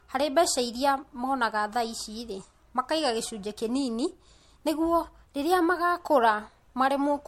harĩ mbeca irĩa monaga thaa ici rĩ makaiga gĩcujĩ kĩnini nĩguo rĩrĩa magakũra maremwo